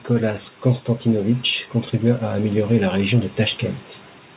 Nicolas Constantinovitch contribua à améliorer la région de Tachkent.